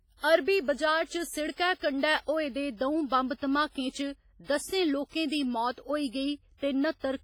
अरबी बजार च सिड़कै कंढै होए दे द'ऊं बम्ब धमाकें च दस्सें लोकें दी मौत होई गेई ते नत्तर